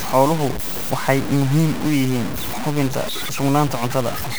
Xooluhu waxay muhiim u yihiin hubinta sugnaanta cuntada.